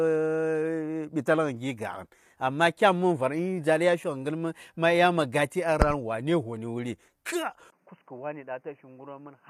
ɓitalgən kə vyagən, amma kyan mən-var, za:r ya fi gh gən mən, ma ɗya ca: gi a ra: wa:ne voni wuri, wa:ni dang a ta fin ngirwon mən,